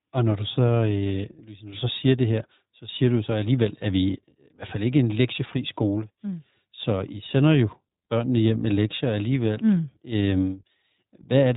Og når du så, øh, Louise, når du så siger det her, så siger du så alligevel, at vi i hvert fald ikke en lektiefri skole. Mm. Så I sender jo børnene hjem med lektier alligevel. Mm. Øhm, hvad er